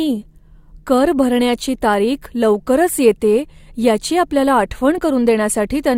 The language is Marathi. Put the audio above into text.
कर भरण्याची तारीख लवकरच येतेय याची आपल्याला आठवण करून देण्यासाठी त्यांनी